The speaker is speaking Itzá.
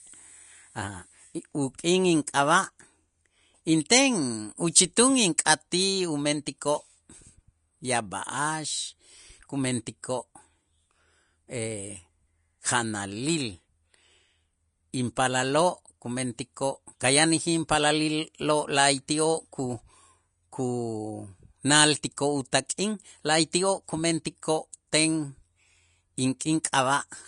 Uk'in ink'ab'a' inten uchitun ink'atij umentikoo' yaab' b'a'ax, kumentikoo' janalil inpaalaloo' kumentikoo' ka' yanäjij inpaaliloo' la'ayti'oo' ku- kunaaltikoo' utak'in la'ayti'oo' kumentikoo' ten ink'in k'ab'a'